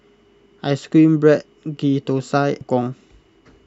Ice Cream Bread Ghee Thosai Gong